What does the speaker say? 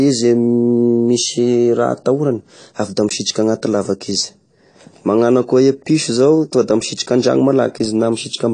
izy misy raha atahorany tonga da misitriky anaty lavaky izy, magnano akô e piso zao tonga da misitrika andragno malaky izy na misitriky